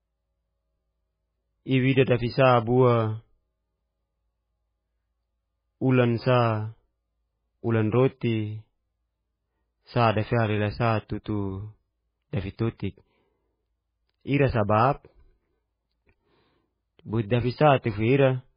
i'wida dafis bua ulan sa ulan roti sa dasial dalela sa tutu dafitotik ira sabap bit dafisa tefua ira